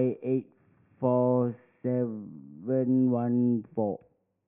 eight four seven one four